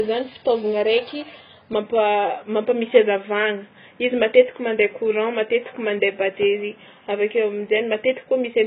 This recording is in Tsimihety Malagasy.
zany fitaovana araiky mampa- mampahamisy hazavagna, izy matetika mandeha courant, matetika mandeha batery avy akeo amin-jainy matetika koa misy